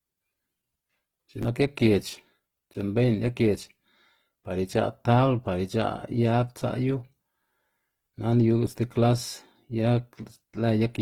X̱̱i'k nak yag gec̲h̲ c̲h̲unnbeyná yag gec̲h̲, par ic̲h̲a' tabl par ic̲h̲a' yag tsa' yu, nana yuga sti klas yag lë yag